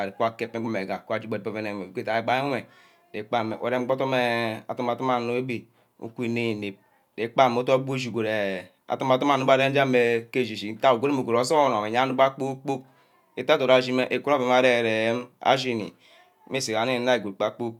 aremeh ke ouen edi-dit ala kep meh igam kubor aje ba ke idai gba enwe, ikpaga erome gbor odum eh adim adim anor ke obin ûku inep-inep ye kpaha udot wor uju ugure adim-adim onor gbe ke echi-chi agwuro-muguru osoil gba anor wor iyeba kpor-kpork, ita dot ashimeh ke ouen arear rem ashini misu igsha nne good gba kpor-kpork